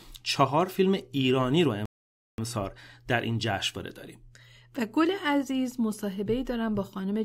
چهار فیلم ایرانی رو امسال در این جشنواره داریم و گل عزیز مصاحبه ای دارم با خانم